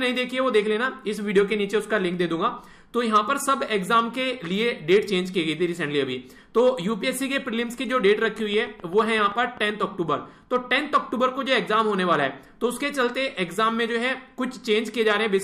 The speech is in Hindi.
नहीं देखी है वो देख लेना इस वीडियो के नीचे नीचे उसका लिंक दे दूंगा तो यहाँ पर सब एग्जाम के लिए डेट चेंज की गई थी रिसेंटली अभी तो यूपीएससी के प्रीलिम्स की जो डेट रखी हुई है वो है यहाँ पर टेंथ अक्टूबर तो टेंथ अक्टूबर को जो एग्जाम होने वाला है तो उसके चलते एग्जाम में जो है कुछ चेंज किए जा रहे हैं